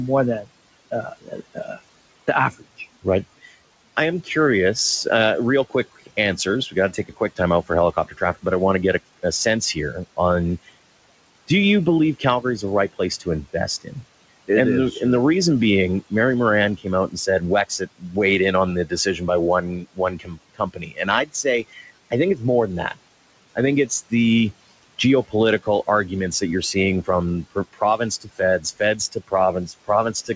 more than uh, uh, the average. Right. I am curious, uh, real quick answers. We got to take a quick time out for helicopter traffic, but I want to get a, a sense here on do you believe Calgary is the right place to invest in? It and, is. The, and the reason being, Mary Moran came out and said Wexit weighed in on the decision by one one com- company, and I'd say I think it's more than that. I think it's the geopolitical arguments that you're seeing from province to feds, feds to province, province to